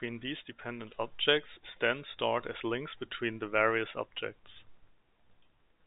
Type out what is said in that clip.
these dependent objects is then stored as links between the various objects.